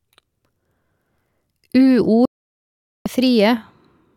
Uord være frie.